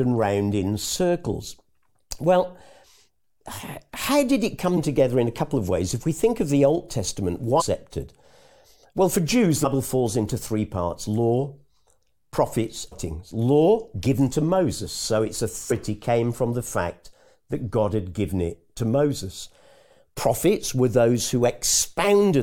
and round in circles. Well, how did it come together in a couple of ways. If we think of the Old Testament, why accepted? Well, for Jews, the Bible falls into three parts law, prophets, writings. Law given to Moses, so its authority came from the fact that God had given it to Moses. Prophets were those who expounded